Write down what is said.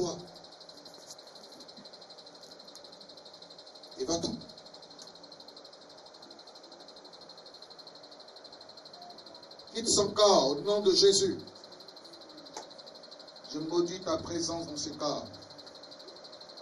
Quitte son corps au nom de Jésus. Je maudis ta présence dans ce corps.